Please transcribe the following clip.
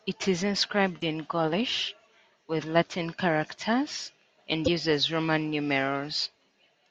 It is inscribed in Gaulish with Latin characters and uses Roman numerals.